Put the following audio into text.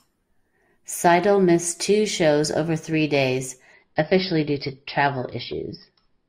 Sydal missed two shows over three days, officially due to "travel issues".